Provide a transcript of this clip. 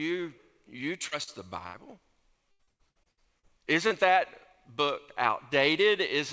you, you trust the Bible. Isn't that book outdated? Isn't